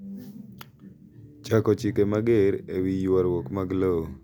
Chako chike mager e wi ywarruok mag lowo.